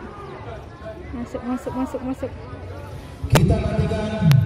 masuk masuk masuk masuk kita nantikan